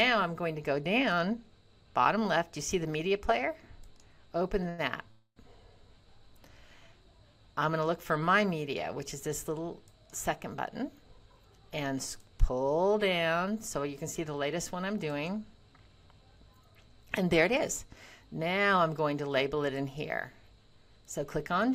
I'm going to go down, bottom left, you see the media player? Open that. I'm going to look for My Media, which is this little second button, and pull down so you can see the latest one I'm doing. And there it is. Now I'm going to label it in here. So click on